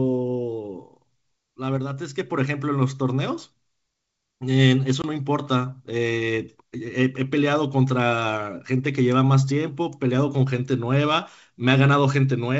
pero la verdad es que, por ejemplo, en los torneos, eh, eso no importa. Eh, he, he peleado contra gente que lleva más tiempo, peleado con gente nueva, me ha ganado gente